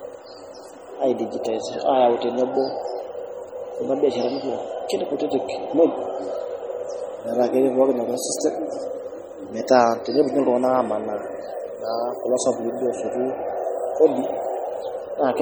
ae digitize ayau tenebo kuna biasharani pookin kutitik muj metaa ketii pookin atua system metaa tenepuo ninye iltung'anak amanaa naa kulo sapukin duo osotu kodi naa